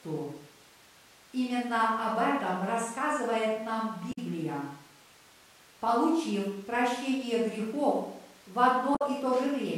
Именно об этом рассказывает нам Библия. Получив прощение грехов в одно и то же время,